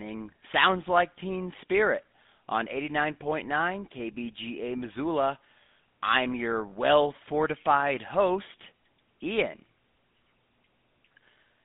winning Sounds Like Teen Spirit on 89.9 KBGA Missoula. I'm your well fortified host, Ian.